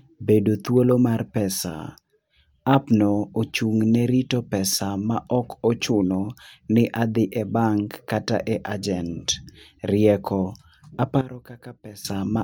bedo thuolo mar pesa app no ochung ne rito pesa ma ok ochuno ni adhi e bank kata e agent. Rieko, aparo kaka pesa ma